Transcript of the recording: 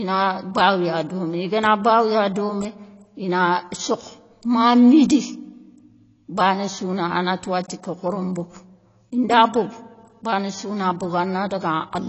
ina bawouya domé, igana bawouya domé, ina sokho ma midi, banéssou na anati wathia ké khoro mbogou, inda bogou, banéssou na bogou ana daga an